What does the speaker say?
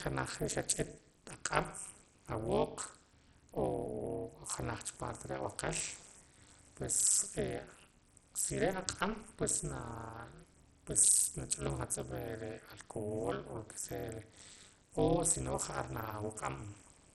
janaj je' xach'it aq'ab' awooq o janaj cha parte reh ab'al pues re' si re' aq'ab' pues naa pues nach'ulum juntz'ep re'ee alcohol lo ke sea o si no ja'ar nawaq'aam